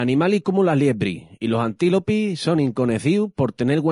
Animalis comu las liebris i los antílopis sonin conecíus pol tenel güenas